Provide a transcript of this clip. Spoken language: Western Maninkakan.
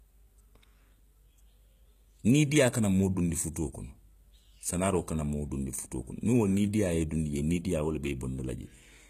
Niidiiyaa kana moo dunndi futuo kono, sanaaroo kana moo dunndi futuo kono. Niŋ wo niidiiyaa ye i dunndi jee, niidiiyaa wo le be i bondi la jee,